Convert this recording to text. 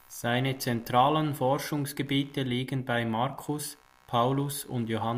Seine zentralen Forschungsgebiete liegen bei Markus, Paulus und